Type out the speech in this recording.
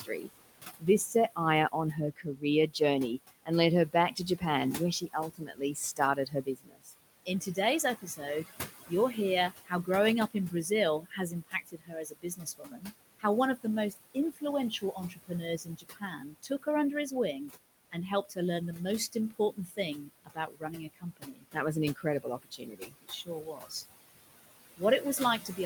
industry. This set Aya on her career journey and led her back to Japan, where she ultimately started her business. In today's episode, you'll hear how growing up in Brazil has impacted her as a businesswoman, how one of the most influential entrepreneurs in Japan took her under his wing and helped her learn the most important thing about running a company. That was an incredible opportunity. It sure was. What it was like to be a